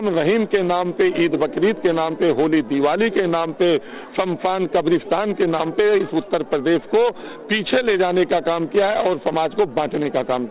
रहीम के नाम पे ईद बकरीद के नाम पे होली दिवाली के नाम पे शमशान कब्रिस्तान के नाम पे इस उत्तर प्रदेश को पीछे ले जाने का काम किया है और समाज को बांटने का काम